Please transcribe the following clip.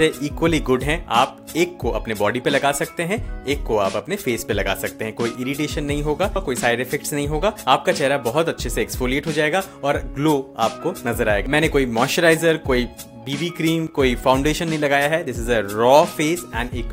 से equally good हैं आप एक को अपने बॉडी पे लगा सकते हैं एक को आप अपने फेस पे लगा सकते हैं कोई इरिटेशन नहीं होगा कोई साइड इफेक्ट्स नहीं होगा आपका चेहरा बहुत अच्छे से एक्सफोलिएट हो जाएगा और ग्लो आपको नजर आएगा मैंने कोई मॉइस्चराइजर कोई कोई बीबी क्रीम कोई फाउंडेशन नहीं लगाया है this is a raw face and you